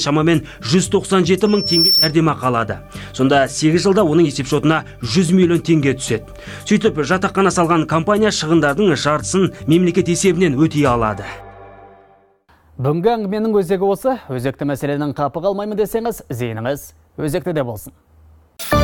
шамамен 197 мың теңге жәрдема қалады. сонда 8 жылда оның есепшотына 100 миллион теңге түседі сөйтіп жатақхана салған компания шығындардың жартысын мемлекет есебінен өтей алады бүгінгі әңгіменің өзегі осы өзекті мәселенің қапы қалмаймын десеңіз зейініңіз өзекті де болсын